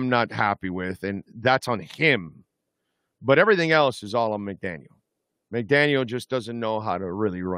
not happy with, and that's on him. But everything else is all on McDaniel. McDaniel just doesn't know how to really run